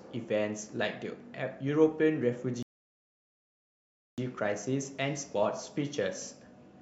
events like the European refugee crisis and sports features